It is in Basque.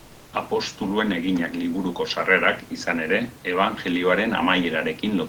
Apostoluen Eginak liburuko sarrerak, izan ere, Ebanjelioaren amaierarekin